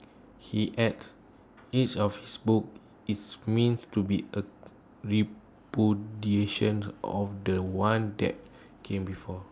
he adds each of his books is means to be A repudiation of The One that came before